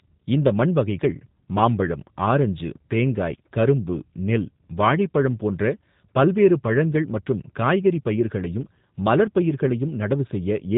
இந்த மண் வகைகள் மாம்பழம், ஆரஞ்சு, தேங்காய், கரும்பு, நெல், வாழைப்பழம் போன்ற பல்வேறு பழங்கள் மற்றும் காய்கறி பயிர்களையும் மலர் பயிர்களையும் நடவு செய்ய